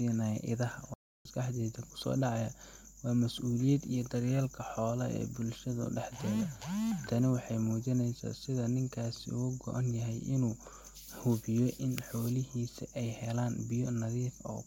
siinaya idaha, maskaxdayda ku soo dhacaya masuuliyadda iyo daryeelka xoolaha ee bulshada dhexdeeda. Tani waxay muujineysaa sida ninkaasi uga go’an yahay inuu hubiyo in xoolihiisa ay helaan biyo nadiif ah oo